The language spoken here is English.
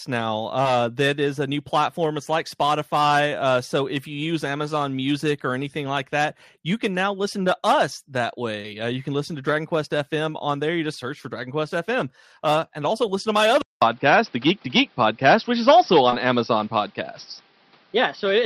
now. Uh, that is a new platform. It's like Spotify. Uh, so if you use Amazon Music or anything like that, you can now listen to us that way. Uh, you can listen to Dragon Quest FM on there. You just search for Dragon Quest FM, uh, and also listen to my other podcast, the Geek to Geek podcast, which is also on Amazon Podcasts. Yeah. So, and if you